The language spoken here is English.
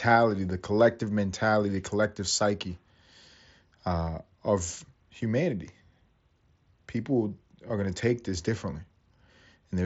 mentality, the collective mentality, the collective psyche uh, of humanity. People are going to take this differently. And